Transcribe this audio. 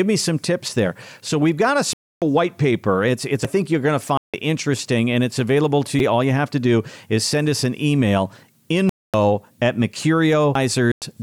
me some tips there? So we've got a special white paper. It's, it's a think you're going to find interesting and it's available to All you have to do is send us an email info at mercurioadvisors.com.